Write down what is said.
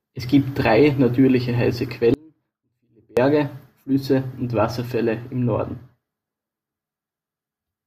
Es gibt drei natürliche heiße Quellen Berge, Flüsse und Wasserfälle im Norden.